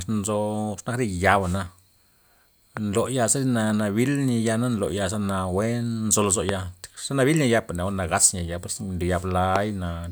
Asta nzo xe nak re yabana nloya zi na- nabil ni'a ya na nlo yaza nawue nzo lozo ya, iz xe nabil nya ya per neo nagaz nya ya pues ndo yab layna